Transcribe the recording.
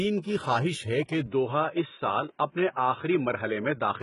کی خواہش ہے کہ دوحہ اس سال اپنے آخری مرحلے میں داخل